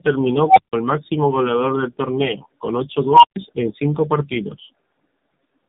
terminó el máximo goleador del torneo con ocho goles en cinco partidos.